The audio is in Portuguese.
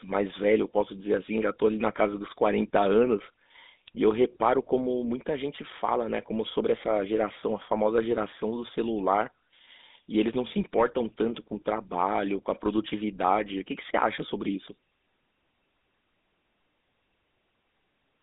mais velho, eu posso dizer assim, já tô ali na casa dos 40 anos, e eu reparo como muita gente fala, né, como sobre essa geração, a famosa geração do celular, e eles não se importam tanto com o trabalho, com a produtividade. O que que você acha sobre isso?